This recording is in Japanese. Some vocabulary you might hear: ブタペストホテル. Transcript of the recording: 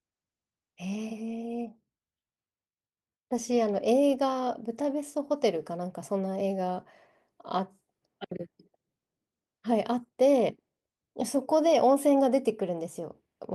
えー、私、あの、映画、ブタベストホテルかなんか、そんな映画あ、あるはい、あって、そこで温泉が出てくるんですよ。ワ